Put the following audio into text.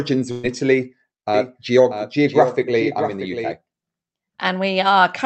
origins are in Italy. Uh, geog- geographically, I'm in the UK. And we are